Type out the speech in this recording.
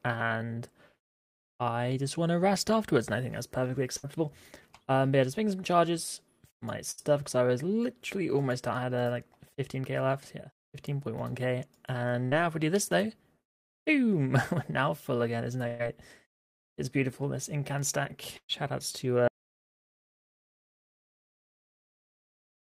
and I just want to rest afterwards, and I think that's perfectly acceptable. Um, but yeah, just making some charges for my stuff, because I was literally almost out. I had, uh, like, 15k left, yeah, 15.1k. And now if we do this, though, Boom! now full again, isn't that great? It's beautiful, this Incan stack. Shoutouts to uh,